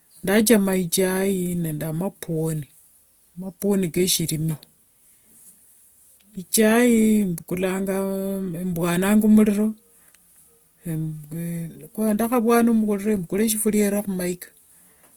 ndachama ichai nende mapwoni mapwoni keshirimi, ichai mbukulanga nembwana muriro ndakhavwana muriro mbukule sifuria nde khumayika,